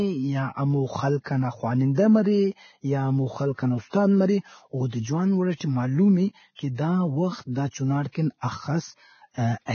یا ہمو خلق ئنا خوانندہ مریو یا ہمو خلق ئنا اُستاد مرے اودے جوان وڑ ئٹے معلوم اے کہ دا وخت دا چُنا کن ہخس